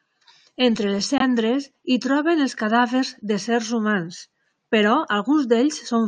Entre les cendres hi troben els cadàvers d'éssers humans, però alguns d'ells són